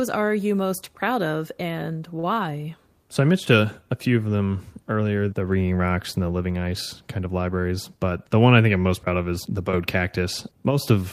are you most proud of and why? So I mentioned a, a, few of them earlier, the Ringing Rocks and the Living Ice kind of libraries, but the one I think I'm most proud of is the Bowed Cactus. Most of